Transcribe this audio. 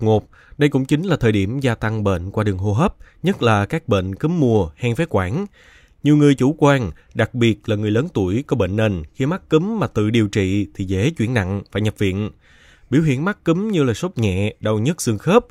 ngột. Đây cũng chính là thời điểm gia tăng bệnh qua đường hô hấp, nhất là các bệnh cúm mùa, hen phế quản. Nhiều người chủ quan, đặc biệt là người lớn tuổi có bệnh nền, khi mắc cúm mà tự điều trị thì dễ chuyển nặng, phải nhập viện. Biểu hiện mắc cúm như là sốt nhẹ, đau nhức xương khớp